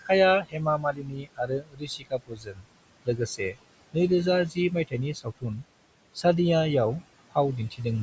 रेखाया हेमा मालिनी आरो ऋषि कपूरजों लोगोसे 2010 माइथायनि सावथुन 'सादियां' याव फाव दिनथिदों